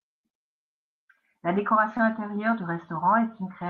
La décoration intérieure du restaurant est une